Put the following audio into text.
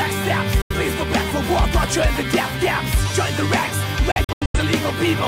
black steps Please go back for war, torture and the death camps Join the ranks, labeled as illegal people